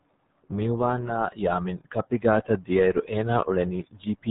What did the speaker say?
މިއުވާންއާއި ޔާމިން ކައްޕި ގާތަށް ދިޔައިރު އޭނާ އުޅެނީ ޖީޕީއެސް